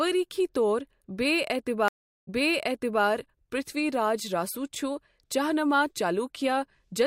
توٲريخی طوربے٘ اعتبار پر٘تھوی راج راسو چھُ چاہمانا چاولوکیا